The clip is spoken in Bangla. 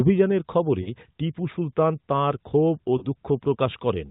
অভিযানের খবরে, টিপু সুলতান, তাঁর ক্ষোভ ও দুঃখ প্রকাশ করেন।